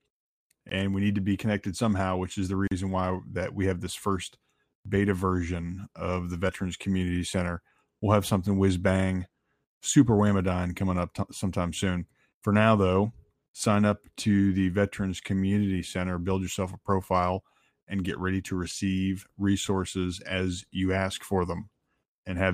And we need to be connected somehow, which is the reason why that we have this first beta version of the Veterans Community Center. We'll have something whiz bang, super whamadine coming up t- sometime soon. For now, though, sign up to the Veterans Community Center, build yourself a profile, and get ready to receive resources as you ask for them and have